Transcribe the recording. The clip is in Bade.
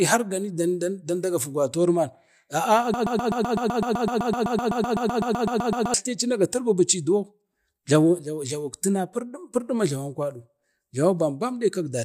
dan-dagafi gwatori mon a'a yatltecina ga tirbibici duwau jlawuk tina pirdim-pirɗuma jlawak tina kwaɗu jlawau bam bam ne kak